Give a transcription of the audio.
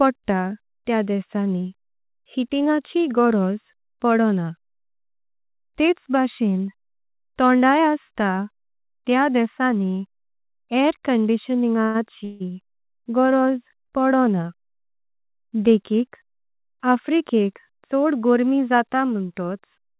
पडटा तें देसानी हीटिंगाची गोरझ पडोना। तेंच भाषें थोंडई अस्तां तें देसानी एअर कंडिशनिंगाची। गोरझ पडोना देंखीक अफ्रिकेक छोड गोरमी जातां। म्हणताँच